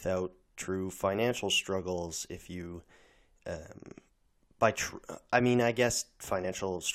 without true financial struggles, if you, um, by, tr- I mean, I guess financial